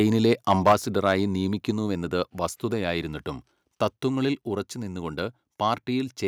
സ്പെയിനിലെ അംബാസഡറായി നിയമിക്കുന്നുവെന്നത് വസ്തുതയായിരുന്നിട്ടും, തത്ത്വങ്ങളിൽ ഉറച്ചുനിന്നുകൊണ്ട് പാർട്ടിയിൽ